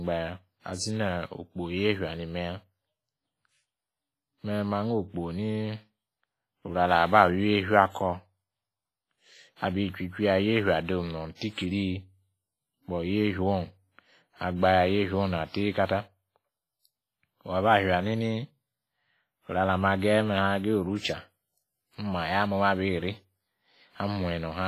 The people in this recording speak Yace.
eingba ya. Azi na okpo yefia ni me ya me ma'ngo okponi oru ala baa weifia koor abi chui chui ya yefia adom nang tikiru, but yefia ong, agba ya-yefia ong ina tei kata. Koor aba fia nini, oru alami agaye me ahang agayo rucha, mo ma ya, ahin amuanyi nong ahin